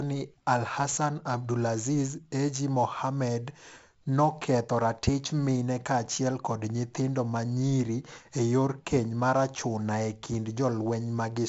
ni Al Hassan Ag Abdoul Aziz Ag Mohamed, noketho ratich mine ka achiel kod nyithindo ma nyiri e yor keny mar achuna e kind jolweny mag